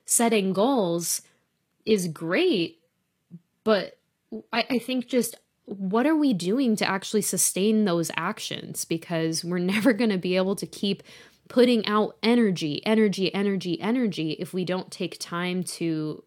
setting goals is great, but I, I think just what are we doing to actually sustain those actions? Because we're never going to be able to keep putting out energy, energy, energy, energy if we don't take time to